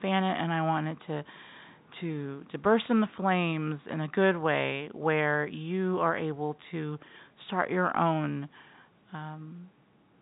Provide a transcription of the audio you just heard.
fan it, and I want it to, to, to burst in the flames in a good way, where you are able to start your own, um,